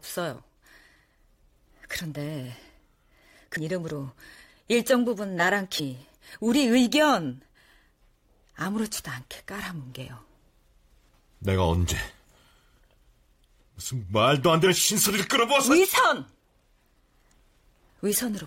없어요. 그런데 그 이름으로 일정 부분 나랑 기환이 우리 의견 아무렇지도 않게 깔아뭉개요. 내가 언제 무슨 말도 안 되는 신소리를 끌어모아서 위선 위선으로